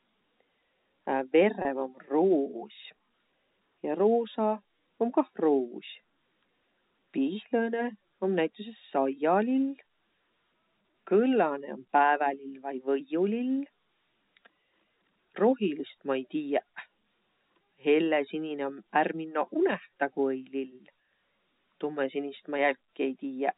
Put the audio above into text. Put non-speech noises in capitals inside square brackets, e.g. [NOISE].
[HESITATION] verrev om ruus. Ja roosa om kah ruus. Pihlõnõ om näütüses saialill. Kõllanõ om päävälill vai võiulill. Rohilist ma-i tiiäq. Hellesinine om ärq-minno-unõhtagu-i-lill. Tummõsinist ma jälkiq ei tiiäq.